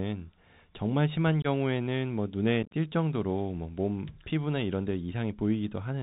정말 심한 경우에는 뭐 눈에 띌 정도로 뭐몸 피부나 이런 데 이상이 보이기도